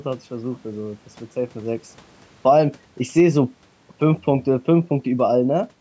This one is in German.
hatte ich versucht. Also das wird safe eine 6. Vor allem, ich sehe so fünf Punkte, fünf Punkte überall, ne?